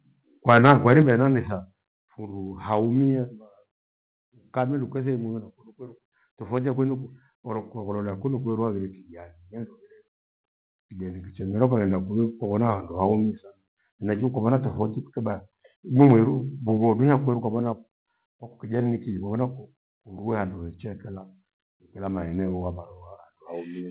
kwana kwalimera nitha. Phundu hauwie laa kami lukwese imoru kudukwerue tofauti yakwenu ku warokukwororea kwenu kweru haghire kijae. Nihandu haghire liandikiche ngalau khagenda kwio khavona handu haumiza na juu kwamaana tofauti tukibaki muweru bughomia kweru kwavona kwako kijani ki waphona ku- kundu handu hecheka ikira maeneo wavarua au neeja